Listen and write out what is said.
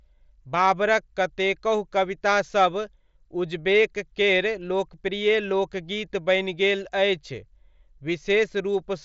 बाबरक कतेकहु कवितासभ उज़्बेक केर लोकप्रिय लोकगीत बनि गेल अछि, विशेष रूपसँ